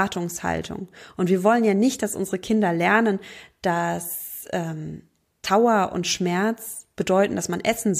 Erwartungshaltung. Und wir wollen ja nicht, dass unsere Kinder lernen, dass ähm, Trauer und Schmerz bedeuten, dass man essen